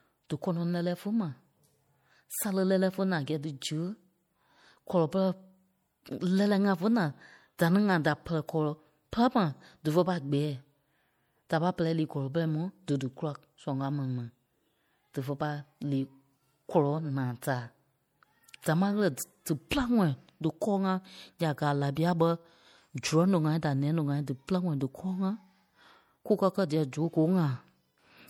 Dí kɔnɔŋ lɛlɛ fé mai, sale lɛlɛ fé naa a gɛɛ dí ziɣe, kɔlɔi pɛrɛ lɛlɛ-ŋai fe naa da ní ŋai da pɛ́lɛ kɔlɔi pɛrɛ mai dífe pài gbɛɛ. Da pâi pɛ́lɛ lii kɔlɔi pɛrɛ mu dí dí gula zoŋ kao mɛni mai. Dífe pâi lii kɔlɔ naa taa. Damaa ɣele tí- dí pîlaŋɔɔ díkɔɔ-ŋa ya gaa Laibia ɓé zurɔŋ lóŋ ŋai da nia lóŋ ŋai dí pìlaŋɔɔ díkɔɔ ŋai kukɛ kɛ́ diɛ zooko-ŋai.